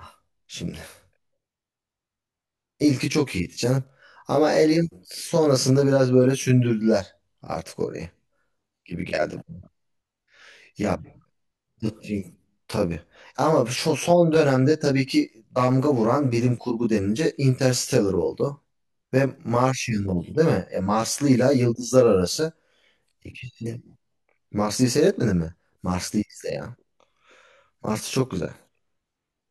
Şimdi. İlki çok iyiydi canım. Ama Alien sonrasında biraz böyle sündürdüler artık orayı gibi geldi. Ya Nutting tabii. Ama şu son dönemde tabii ki damga vuran bilim kurgu denince Interstellar oldu. Ve Martian oldu değil mi? E, Marslı'yla Yıldızlar Arası. E, Marslı'yı seyretmedin mi? Marslı'yı izle ya. Marslı çok güzel.